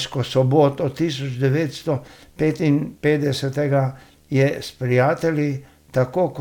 soboto tisoč devetsto petinpetdesetega je s prijatelji tako